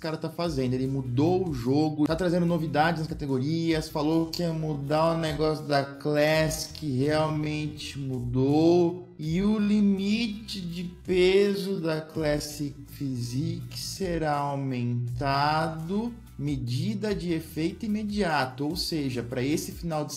cara tá fazendo? Ele mudou o jogo, tá trazendo novidades nas categorias, falou que ia mudar o negócio da Classic, realmente mudou. E o limite de peso da Classic Physique será aumentado medida de efeito imediato, ou seja, para esse final de